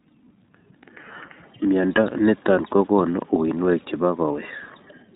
Mnyondo niton kogonu uinwek chebo koweg